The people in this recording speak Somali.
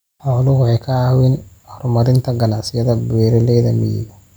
Xooluhu waxay ka caawiyaan horumarinta ganacsiyada beeralayda miyiga.